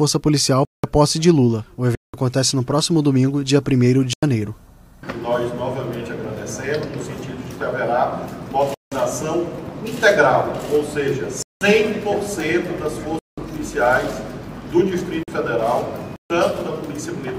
força policial a posse de Lula. O evento acontece no próximo domingo, dia 1 de janeiro. Nós novamente agradecemos no sentido de que haverá mobilização integral, ou seja, 100% das forças policiais do Distrito Federal, tanto da Polícia